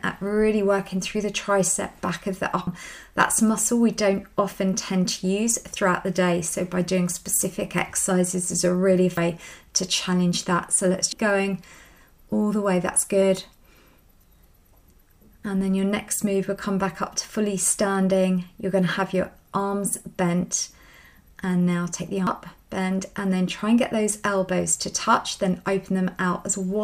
at really working through the tricep back of the upper That's muscle we don't often tend to use throughout the day. So by doing specific exercises is a really way to challenge that. So let's going all the way. That's good. And then your next move will come back up to fully standing. You're going to have your arms bent and now take the up, bend, and then try and get those elbows to touch, then open them out as wide